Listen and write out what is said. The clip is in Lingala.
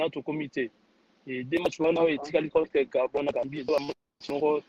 na tokomi te e de match wana oyo etikali contre gabon na gambi eza bamatch moko